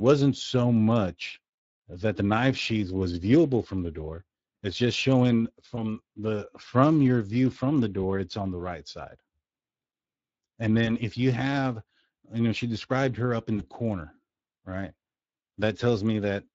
wasn't so much that the knife sheath was viewable from the door it's just showing from the from your view from the door, it's on the right side. And then if you have, you know, she described her up in corner, right? That tells me that